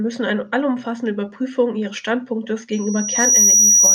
müssen eine allumfassende Überprüfung ihres Standpunktes gegenüber Kernenergie